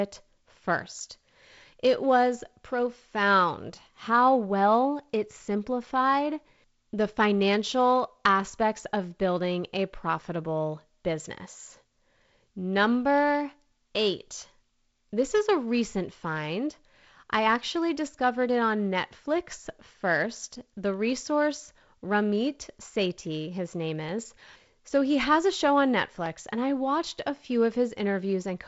First. It was profound how well it simplified the financial aspects of building a profitable business. Number eight, this is a recent find. I actually discovered it on Netflix first. The resource Ramit Sethi, his name is. So he has a show on Netflix, and I watched a few of his interviews and